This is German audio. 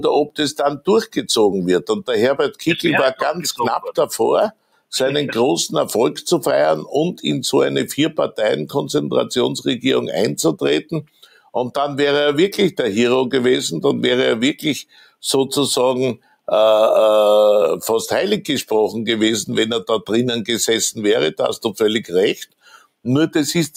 ob das dann durchgezogen wird. Und der Herbert Kickl war ganz knapp worden. davor, seinen großen Erfolg zu feiern und in so eine Vier-Parteien-Konzentrationsregierung einzutreten. Und dann wäre er wirklich der Hero gewesen, dann wäre er wirklich sozusagen äh, äh fast heilig gesprochen gewesen, wenn er da drinnen gesessen wäre. Da hast du völlig recht. Nur das ist